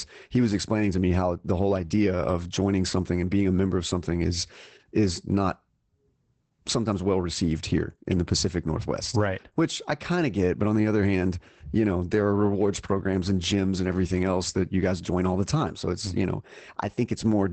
he was explaining to me how the whole idea of joining something and being a member of something is is not sometimes well received here in the Pacific Northwest. Right. Which I kind of get, but on the other hand, you know, there are rewards programs and gyms and everything else that you guys join all the time. So it's, mm-hmm. you know, I think it's more